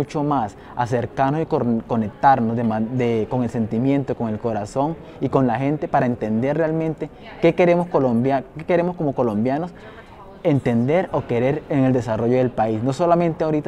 mucho más acercarnos y conectarnos con el sentimiento, con el corazón y con la gente para entender realmente qué queremos, Colombia, qué queremos como colombianos entender o querer en el desarrollo del país. No solamente ahorita